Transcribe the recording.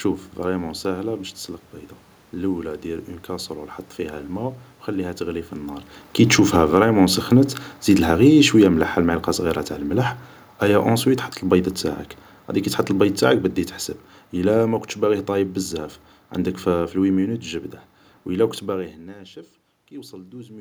شوف هي فريمون ساهلة باش تسلق بيضة اللولة دير كاسرول حط فيها الماء كي تشوفها سخنت زيدلها شوية ملح واون سويت حط البيضة تاعك غادي كي تحط البيض تاعك بدي تحسب، يلا ماكنتش باغيه طايب بزاف عندك في الوي مينوت وجبده ويلا كنت باغيه ناشف كي يوصل دوز